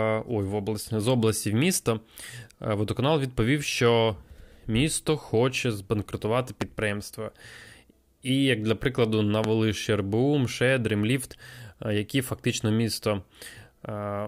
ой, в область, з області в місто е, водоканал відповів, що місто хоче збанкрутувати підприємство. І, як для прикладу, навели ШРБУ, МШЕ, Дрімліфт, е, які фактично місто